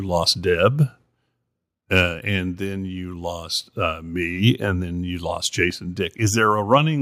lost Deb, uh, and then you lost uh, me, and then you lost Jason Dick. Is there a running